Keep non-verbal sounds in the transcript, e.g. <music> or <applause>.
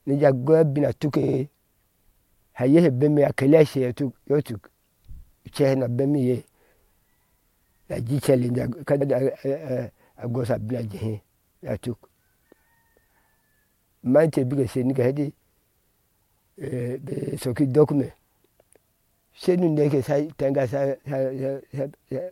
ni ajee goi abin a tuke hɛ ye she bemi akele ashe tuk yɔi tuk uce ha no abam ye naji icele nika je <hesitation> gosha abin ajehe ya tuk amma inte bi ke sher nike hɛ ɛti <hesitation> shoki doki meshei nu neke sha teŋgashe sha shasha sha